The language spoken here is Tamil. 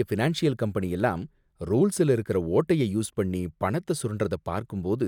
ஃபினான்ஷியல் கம்பெனி எல்லாம் ரூல்ஸ்ல இருக்கிற ஓட்டைய யூஸ் பண்ணி பணத்த சுரண்டுறத பார்க்கும்போது